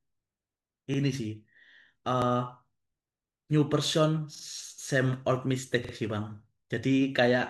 ini sih. eh, New person, same old mistake sih Bang. Jadi kayak